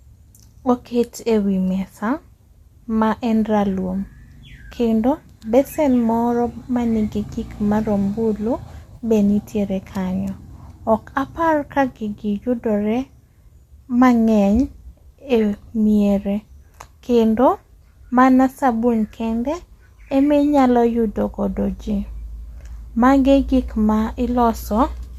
oket e wi mesa ma en ralum, kendo besen moro manigi gik marombulu be nitiere kanyo, ok apar ka gigi yudore mang'eny e miere kendo mana sabun kende eminyalo yudo godo ji. Magi gik ma iloso